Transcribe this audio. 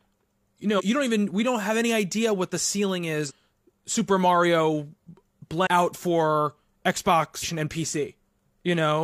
you you don't even we don't have any idea what the ceiling is Super Mario out for Xbox, PlayStation, and PC. You know,